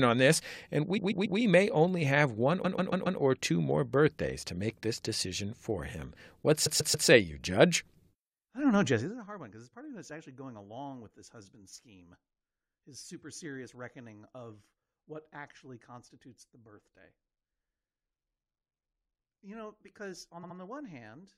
on this, and we may only have one or two more birthdays to make this decision for him. What say you, Judge? I don't know, Jesse. This is a hard one because it's part of that's actually going along with this husband scheme, his super serious reckoning of what actually constitutes the birthday. You know, because on the one hand,